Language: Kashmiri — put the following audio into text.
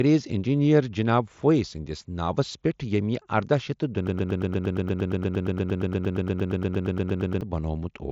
انگریز انجینئر جناب فوئے سنٛدِس ناوس پٮ۪ٹھ ییٚمۍ یہِ ارداہ شیٚتھ تہٕ دُنمَتس بنومُت